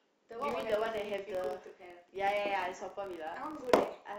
the what will happen to you if you go to hell I I want go there